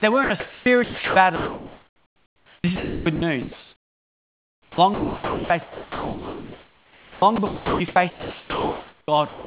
That we're in a spiritual battle. But this is the good news. Long before you face a problem, long before you face a storm, God already